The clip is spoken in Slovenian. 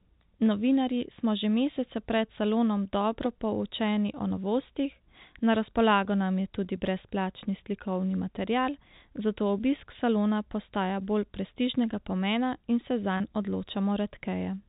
Novinarji smo že mesece pred salonom dobro poučeni o novostih, na razpolago nam je tudi brezplačni slikovni material, zato obisk salona postaja bolj prestižnega pomena in se zanj odločamo redkeje.